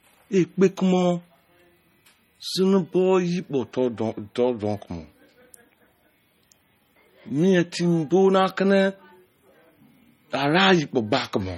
ikpe kumun zinoboye kpoo turu ton kumun mietimeen bonokene are ai